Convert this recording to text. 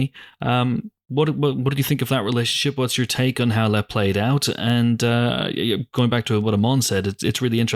Um, what, what what you think of that relationship? What's your take on how that played out? And uh, going back to what Amon said, it's it's really